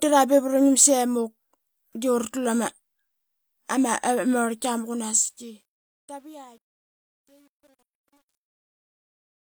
butira bep ura mngim semuk, de uratla ma ama ama orltkia ma quanasqi da iyait de iyaprarl ba bing narsraqi ba ya vait ba